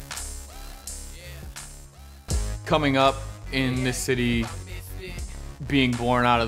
missed it. Yeah. Coming up in this city, being born out of